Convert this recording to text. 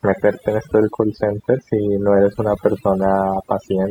meterte en esto del call center si no eres una persona paciente